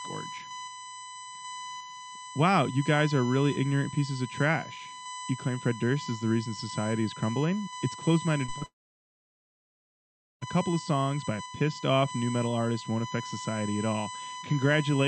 Disgorge wow, you guys are really ignorant pieces of trash. You claim Fred Durst is the reason society is crumbling? It's closed minded fucks A couple of songs by a pissed off nu metal artist won't affect society at all. Congratulations